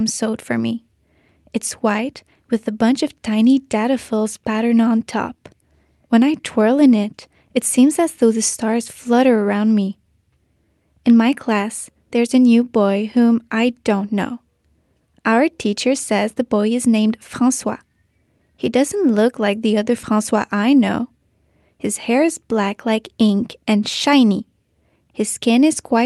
sewed for me. It's white with a bunch of tiny daffodils pattern on top. When I twirl in it, it seems as though the stars flutter around me. In my class, there's a new boy whom I don't know. Our teacher says the boy is named Francois. He doesn't look like the other Francois I know. His hair is black like ink and shiny. His skin is quite